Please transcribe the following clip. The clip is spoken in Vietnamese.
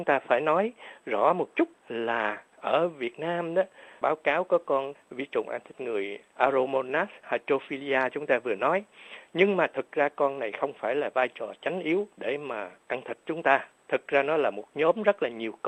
ta phải nói rõ một chút là ở Việt Nam đó báo cáo có con vi trùng ăn thịt người Aromonas hydrophilia chúng ta vừa nói nhưng mà thực ra con này không phải là vai trò chánh yếu để mà ăn thịt chúng ta thực ra nó là một nhóm rất là nhiều